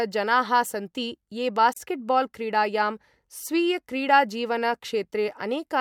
जनाः सन्ति ये बास्केटबाल् क्रीडायां स्वीयक्रीडाजीवन क्षेत्रे अनेकानि